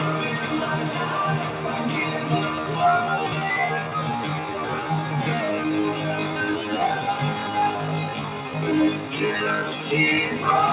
story of my life I give I spend her love Until she's broken